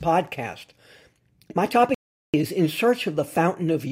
podcast. My topic is In Search of the Fountain of